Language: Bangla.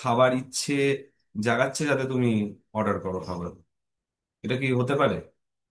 খাবার ইচ্ছে জাগাচ্ছে যাতে তুমি অর্ডার করো খাবার এটা কি হতে পারে